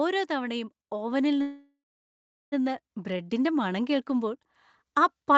ഓരോ തവണയും ഓവനിൽ നിന്ന് ബ്രെഡിൻ്റെ മണം കേൾക്കുമ്പോൾ ആ